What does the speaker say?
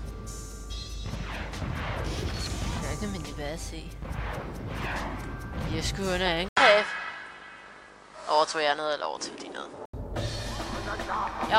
kan man jo bare se. Jeg skulle under angreb. Overtog jeg noget, eller overtog de noget? Jeg